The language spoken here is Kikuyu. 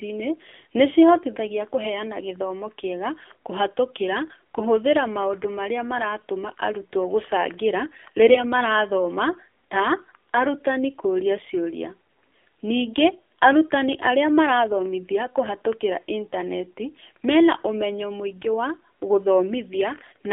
nĩcihotithagia kũheana gĩthomo kĩega kũhatũkĩra kũhũthĩra maũndũ marĩa maratũma arutwo gũcangĩra rĩrĩa marathoma ta arutani kũria ciũria. Ningĩ, arutani arĩa marathomithia kũhatũkĩra intaneti mena ũmenyo mũingĩ wa gũthomithia na